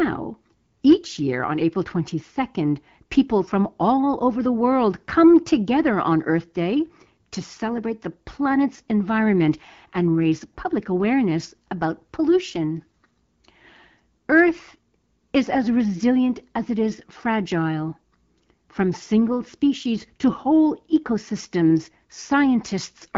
Now, each year on April 22nd, people from all over the world come together on Earth Day to celebrate the planet's environment and raise public awareness about pollution. Earth is as resilient as it is fragile. From single species to whole ecosystems, scientists